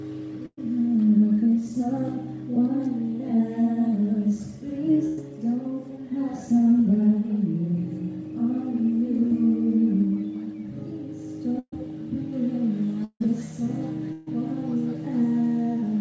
can someone else. Please don't have somebody on you. Please don't be someone else.